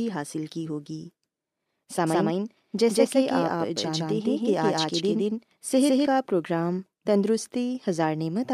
بھی حاصل کی ہوگی سامعین جیسا کہ آپ جانتے ہیں کہ آج کے دن صحت کا پروگرام تندرستی ہزار نعمت